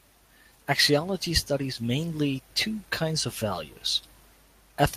Axiology studies mainly two kinds of values: